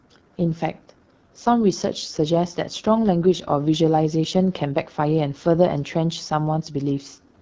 in fact some research suggests that strong language or visualisations can backfire and further entrench someone's beliefs